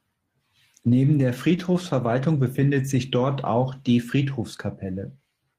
Neben der Friedhofsverwaltung befindet sich dort auch die Friedhofskapelle.